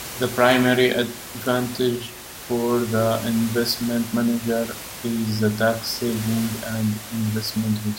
The primary advantage for the investment manager is the tax savings on investment